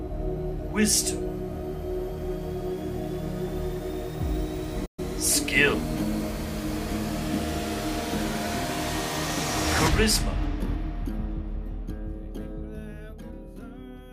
wisdom, skill. charisma.